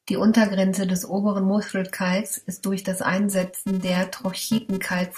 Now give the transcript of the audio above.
Die Untergrenze des Oberen Muschelkalks ist durch das Einsetzen der Trochitenkalk-Formation